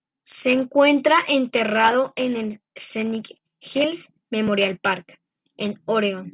Se encuentra enterrado en el Scenic Hills Memorial Park, en Oregón.